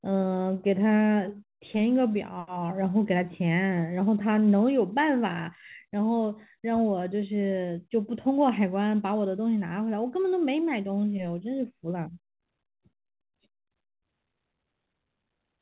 嗯、给他填一个表儿然后给他钱，然后他能有办法，然后让我就是就不通过海关把我的东西拿回来，我根本都没买东西，我真是服了。